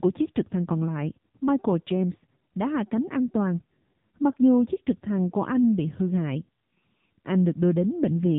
của chiếc trực thăng còn lại, Michael James, đã hạ cánh an toàn, mặc dù chiếc trực thăng của anh bị hư hại. Anh được đưa đến bệnh viện